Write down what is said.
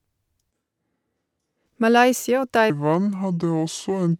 Malaysia og Taiwan hadde også en